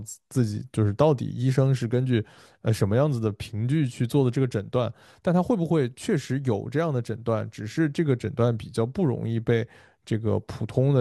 自己就是到底医生是根据呃什么样子的凭据去做的这个诊断，但他会不会确实有这样的诊断，只是这个诊断比较不容易被这个普通的